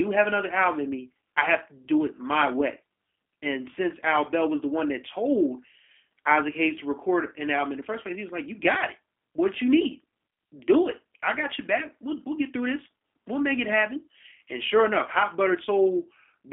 have another album in me, I have to do it my way. And since Al Bell was the one that told Isaac Hayes to record an album in the first place, he was like, You got it what you need. Do it. I got your back. We'll, we'll get through this. We'll make it happen. And sure enough, Hot Buttered Soul